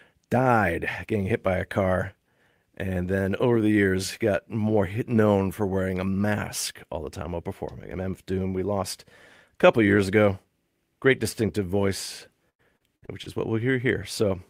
died getting hit by a car, and then over the years got more hit, known for wearing a mask all the time while performing. MF Doom we lost a couple years ago. Great distinctive voice, eh, which is what we'll hear here. So